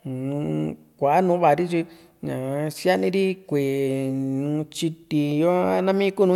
uun kuaa nu vari tyi ñaa síaani ri kuee tyiiti yo a nami kunu